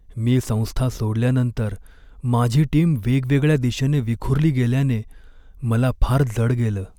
मी संस्था सोडल्यानंतर माझी टीम वेगवेगळ्या दिशेने विखुरली गेल्याने मला फार जड गेलं.